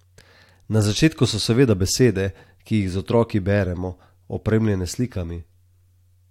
Na začetku so seveda besede, ki jih z otroki beremo, opremljene s slikami.